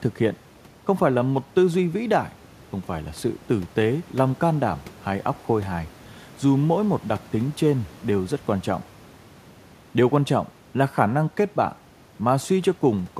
thực hiện, không phải là một tư duy vĩ đại, không phải là sự tử tế, lòng can đảm hay óc khôi hài, dù mỗi một đặc tính trên đều rất quan trọng. Điều quan trọng là khả năng kết bạn, mà suy cho cùng